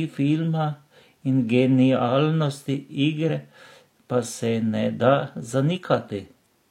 filma in genialnosti igre pa se ne da zanikati.